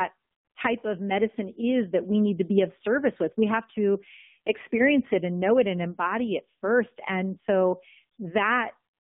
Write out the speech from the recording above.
type of medicine is that we need to be of service with. We have to experience it and know it and embody it first. And so that